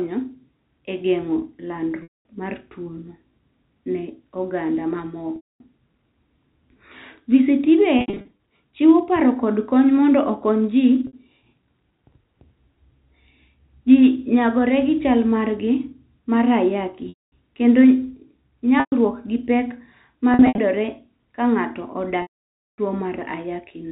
konyo geng'o landruok mar tuwono ne oganda mamoko. VCT be chiwo paro kod kony mondo okony ji ,nyagore gi chal margi mar ayaki kendo nyagruok gi pek mamedore ka ng'ato odak tuwo mar ayakino.